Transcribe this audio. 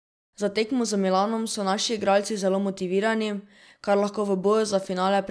Za tekmo z Milanom so naši igralci zelo motivirani, kar lahko v boju za finale